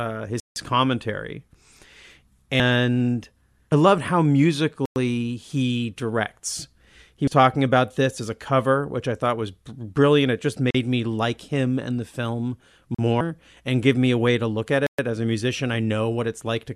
uh, his commentary and loved how musically he directs he talking about this as a cover, which I thought was brilliant. It just made me like him and the film more and give me a way to look at it as a musician. I know what it's like to